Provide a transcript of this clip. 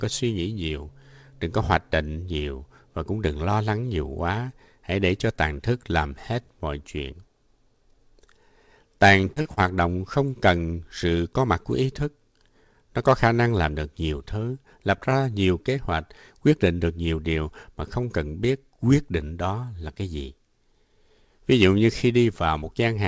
có suy nghĩ nhiều, đừng có hoạch định nhiều và cũng đừng lo lắng nhiều quá. Hãy để cho tàn thức làm hết mọi chuyện. Tàn thức hoạt động không cần sự có mặt của ý thức. Nó có khả năng làm được nhiều thứ, lập ra nhiều kế hoạch, quyết định được nhiều điều mà không cần biết quyết định đó là cái gì ví dụ như khi đi vào một gian